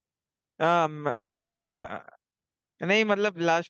आ, म- नहीं मतलब लास्ट